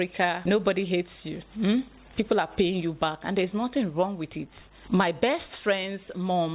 africa nobody hates you. Hmm? people are paying you back, and there's nothing wrong with it. My best friend's mom